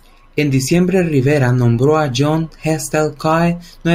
En diciembre Rivera nombró a John Halstead Coe nuevo